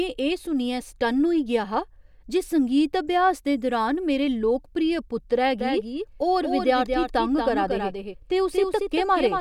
एह् सुनियै सटन्न होई गेआ हा जे संगीत अभ्यास दे दुरान मेरे लोकप्रिय पुत्तरै गी होर विद्यार्थी तंग करा दे हे ते उस्सी धक्के मारे